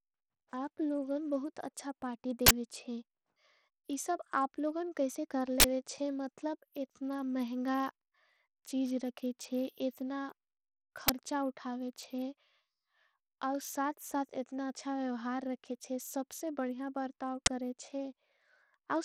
आप लोगों बहुत अच्छा पाटी देवेच्छे इसब आप लोगों कैसे। कर लेवेच्छे मतलब इतना महँगा चीज रखेच्छे इतना खर्चा। उठावेच्छे आओ साथ साथ इतना अच्छा वेवहार रखेच्छे। सबसे बढ़िया बरताओ करेच्छे आओ